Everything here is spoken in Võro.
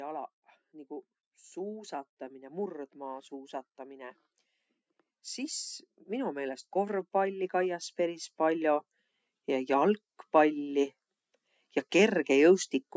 niguq suusataminõ, murdmaasuusataminõ. Sis mino meelest korvpalli kaias peris pall'o. Ja jalgpalli. Ja kergejõustikku